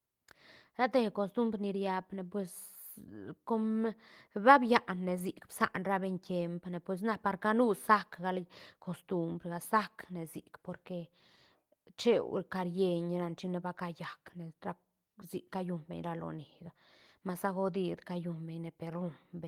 Ra te costumbr ni riap ne pues com ba biane sic bsan ra beñ tiemp ne pues na par canu sac gal costumbr ga sac ne sic porque cheu ca rieñ ra ne china ba ca llac ne ra- sic ba callun beñ ra loni ga ma sa godid calluñ beñne per rum